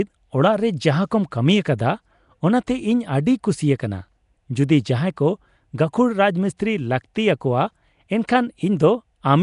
ᱚᱲᱟᱜ ᱨᱮ ᱡᱟᱦᱟᱸᱠᱚᱢ ᱠᱟᱹᱢᱤ ᱟᱠᱟᱫᱟ, ᱚᱱᱟᱛᱮ ᱤᱧ ᱟᱹᱰᱤᱧ ᱠᱩᱥᱤ ᱟᱠᱟᱱᱟ ᱾ ᱡᱩᱫᱤ ᱡᱟᱦᱟᱸᱭ ᱠᱚ ᱜᱟᱹᱠᱷᱩᱲ ᱨᱟᱡᱢᱤᱥᱛᱨᱤ ᱞᱟᱹᱠᱛᱤ ᱟᱠᱚᱣᱟ, ᱮᱱᱠᱷᱟᱱ ᱤᱧᱫᱚ ᱟᱢᱤᱧ